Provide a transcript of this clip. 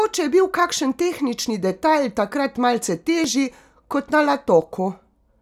Mogoče je bil kakšen tehnični detajl takrat malce težji kot na Latoku.